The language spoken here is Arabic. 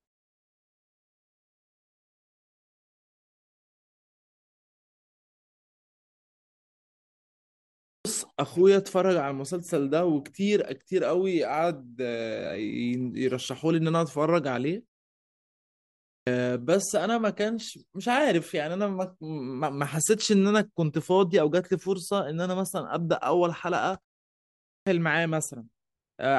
بص اخويا اتفرج على المسلسل ده وكتير كتير قوي قعد يرشحوا لي ان انا اتفرج عليه آه، بس انا ما كانش مش عارف يعني انا ما ما ما حسيتش ان انا كنت فاضي او جات لي فرصة ان انا مثلا ابدا اول حلقة فاتسحل معاه مثلا آه،